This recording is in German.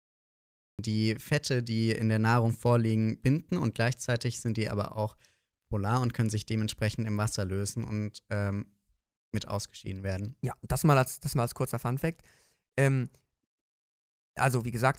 dementsprechend die Fette, die in der Nahrung vorliegen, binden und gleichzeitig sind die aber auch polar und können sich dementsprechend im Wasser lösen und ähm, mit ausgeschieden werden. Ja, das mal als, das mal als kurzer Funfact. Ähm, also wie gesagt,